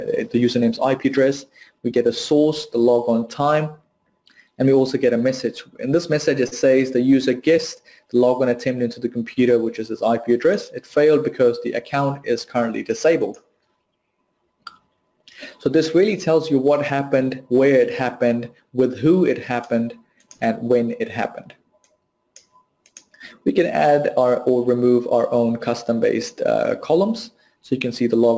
the username's IP address. We get a source, the log on time, and we also get a message. And this message, it says the user guessed the logon attempt into the computer, which is his IP address. It failed because the account is currently disabled. So this really tells you what happened, where it happened, with who it happened, and when it happened we can add our, or remove our own custom-based uh, columns. So you can see the logon